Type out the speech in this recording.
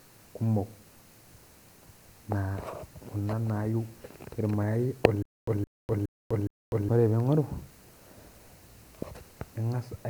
kumok naa kuna nayu irmayai oleng. Ore ping'oru, ning'as